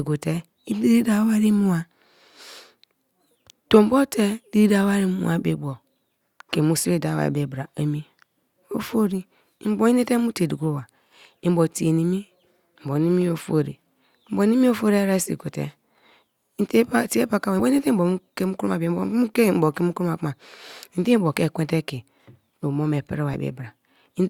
tiegote i diri dawo wari mua. tombote i diri dawo wari mua be bo ke mu sibi da ba bra emi? Ofori mbo inate mutie duko ba? Mbo tie nimi? Mbo nimi ye ofori. Mbo nimi ya ofori eresi gote nti pa tie pakaba, mbo inate mbo ke mie krama bia, mbo ke mu ke mbo krama kuma ende mbo ke ekwen te ke tombo me primari bra, ende